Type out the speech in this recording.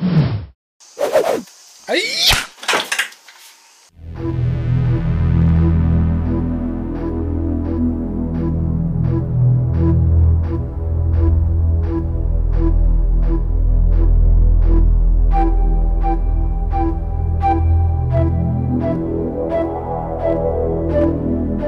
Hey!